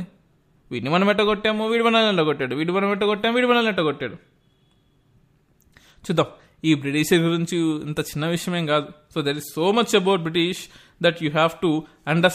వీడిని మనం ఎట్టగొట్టాము వీడి మనల్ని ఎట్టగొట్టాడు వీడి మనం ఎట్టగొట్టాము వీడి మనల్ని ఎట్టగొట్టాడు చూద్దాం ఈ బ్రిటిష్ గురించి ఇంత చిన్న విషయమేం కాదు so there is so much about British that you have to